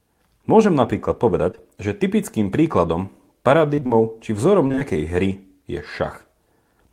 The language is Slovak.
Môžem napríklad povedať, že typickým príkladom, paradigmou či vzorom nejakej hry je šach.